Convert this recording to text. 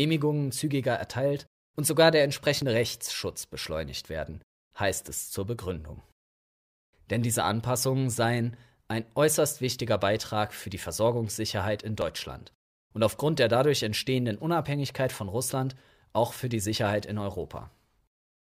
Genehmigungen zügiger erteilt und sogar der entsprechende Rechtsschutz beschleunigt werden, heißt es zur Begründung. Denn diese Anpassungen seien ein äußerst wichtiger Beitrag für die Versorgungssicherheit in Deutschland und aufgrund der dadurch entstehenden Unabhängigkeit von Russland auch für die Sicherheit in Europa.